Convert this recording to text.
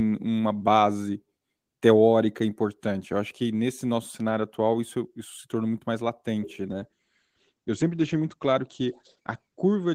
uma base teórica importante. Eu acho que nesse nosso cenário atual isso, isso se torna muito mais latente, né? Eu sempre deixei muito claro que a curva